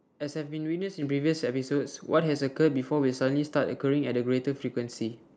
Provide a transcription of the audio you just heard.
as have been witnessed in previous episodes what has occurred before will suddenly start occurring at A greater frequency